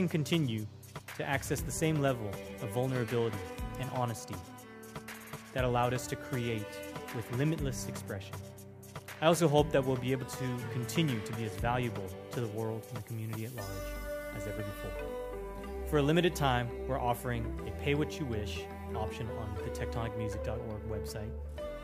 continue to access the same level of vulnerability and honesty that allowed us to create with limitless expression. I also hope that we'll be able to continue to be as valuable to the world and the community at large as ever before. For a limited time, we're offering a pay what you wish option on the TEKTONIKmusic.org website.